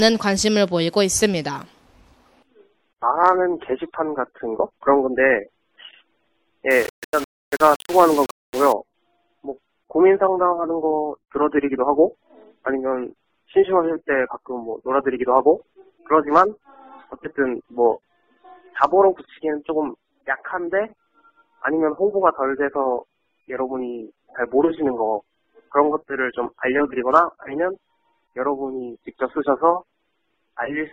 많은 관심을 보이고 있습니다. 많은 게시판 같은 거? 그런 건데, 예, 일단 제가 추구하는 건 그거고요. 뭐, 고민 상담하는 거 들어드리기도 하고, 아니면 심심하실 때 가끔 뭐 놀아드리기도 하고, 그러지만, 어쨌든 뭐, 자보로 붙이기는 조금 약한데, 아니면 홍보가 덜 돼서 여러분이 잘 모르시는 거, 그런 것들을 좀 알려드리거나, 아니면 여러분이 직접 쓰셔서 알릴